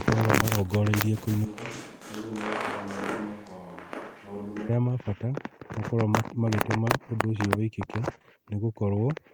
makoragwo marongoreirie kũinũka nĩgwo magĩkorwo magĩkinya kwao. Maũndũ marĩa ma bata makoragwo magĩ, magĩtũma ũndũ ũcio wĩkĩke nĩgũkorwo